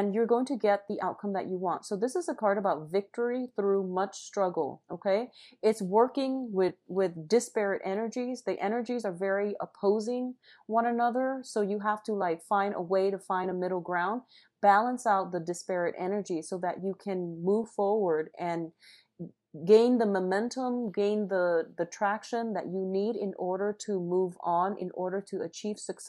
you're going to get the outcome that you want. So this is a card about victory through much struggle. Okay. It's working with, with disparate energies. The energies are very opposing one another. So you have to like find a way to find a middle ground, balance out the disparate energy so that you can move forward and gain the momentum, gain the, the traction that you need in order to move on, in order to achieve success.